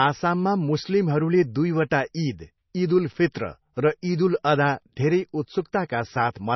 आसाममा मुस्लिमहरूले दुईवटा ईद, ईद उल फित्र र ईद उल अदा धेरै उत्सुकताका साथ